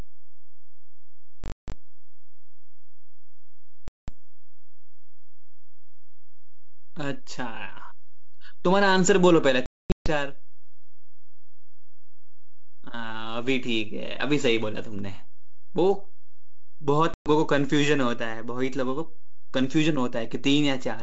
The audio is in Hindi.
अच्छा तुम्हारा आंसर बोलो पहले तीन या चार हाँ, अभी ठीक है अभी सही बोला तुमने वो बहुत लोगों को कंफ्यूजन होता है बहुत लोगों को कंफ्यूजन होता है कि तीन या चार